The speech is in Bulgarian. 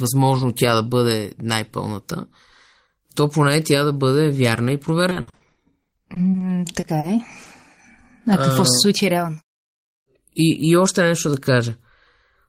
възможно тя да бъде най-пълната, то поне тя да бъде вярна и проверена. М- така е. А какво а, се случи реално? И, и още нещо да кажа.